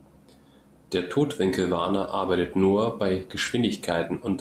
Der Totwinkelwarner arbeitet nur bei Geschwindigkeiten